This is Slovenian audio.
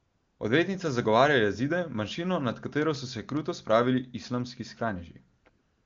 Odvetnica zagovarja Jazide, manjšino, nad katero so se kruto spravili islamski skrajneži.